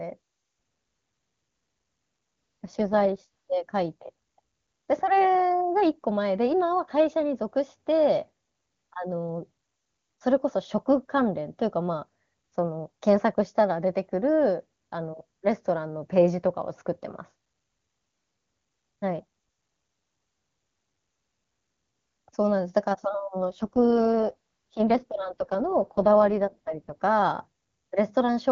ね。取材して書いて。で、それが一個前で、今は会社に属して、あの、それこそ食関連というか、まあ、その、検索したら出てくる、あの、レストランのページとかを作ってます。はい。そうなんです。だから、その、食品レストランとかのこだわりだったりとか、レストラン紹